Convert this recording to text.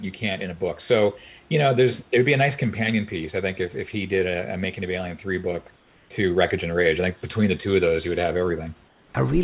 you can't in a book. So, you know, there's it would be a nice companion piece. I think if if he did a, a Making of Alien three book to Wreckage and Rage, I think between the two of those, you would have everything. I really